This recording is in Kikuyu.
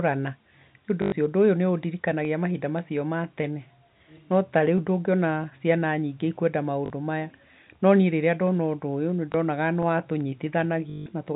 nĩ ũndũ ũcio ũndũ ũyũ nĩ ũndirikanagia mahinda macio ma tene. No tarĩũ ndũngiona ciana nyingĩ ikwenda maũndũ maya, no nĩ rĩrĩa ndona ũndũ ũyũ nĩndonaga nĩwatũnyitithanagia na